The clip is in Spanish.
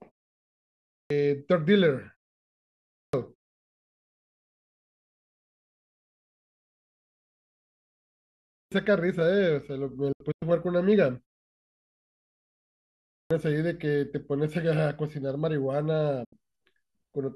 de Third Dealer, tocado. saca risa, eh. O sea, lo- me lo puse a jugar con una amiga pones ahí de que te pones a, a cocinar marihuana con